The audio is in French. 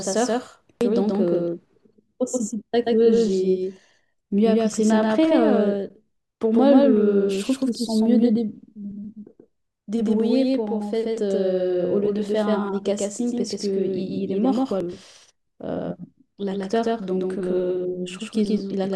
sa sœur, Shuri, donc euh, c'est pour ça que j'ai mieux apprécier. Mais après, euh, pour moi, le, je trouve qu'ils se sont mieux dé- débrouillés pour, en fait, euh, au lieu de faire un recasting, parce que il, il est mort, quoi, euh, l'acteur. Donc, euh, je trouve qu'il il a quand